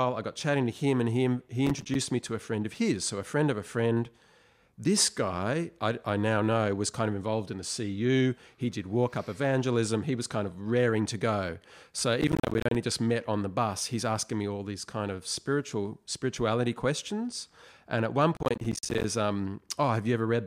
I got chatting to him, and him, he introduced me to a friend of his. So, a friend of a friend this guy I, I, now know was kind of involved in the CU. He did walk up evangelism. He was kind of raring to go. So even though we'd only just met on the bus, he's asking me all these kind of spiritual spirituality questions. And at one point he says, um, "Oh, have you ever read